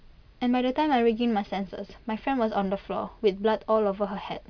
and by the time I regained my senses my friend was on the floor with blood all over her Head